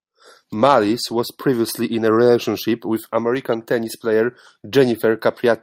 Malisse was previously in a relationship with American tennis player Jennifer Capriati.